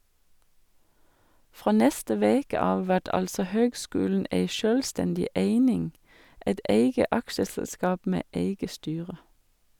Frå neste veke av vert altså høgskulen ei sjølvstendig eining, eit eige aksjeselskap med eige styre.